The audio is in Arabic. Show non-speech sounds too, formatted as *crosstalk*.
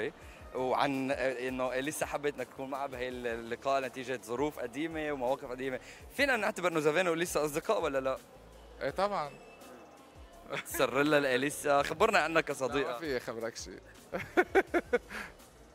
وعن آه، انه اليسا حبت انك تكون معها بهي اللقاء نتيجه ظروف قديمه ومواقف قديمه فينا نعتبر انه زافين واليسا اصدقاء ولا لا ايه طبعا سر لها لاليسا خبرنا عنك كصديقه ما في خبرك شيء *laughs*